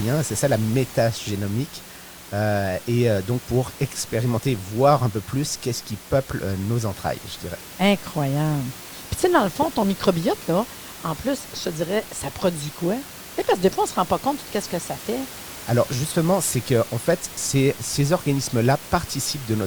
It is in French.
c'est ça la métagénomique euh, et euh, donc pour expérimenter, voir un peu plus qu'est-ce qui peuple euh, nos entrailles, je dirais. Incroyable. Puis tu sais, dans le fond, ton microbiote, là, en plus, je dirais, ça produit quoi? Tu parce que des fois, on ne se rend pas compte de qu'est-ce que ça fait. Alors justement, c'est que en fait, ces organismes-là participent de notre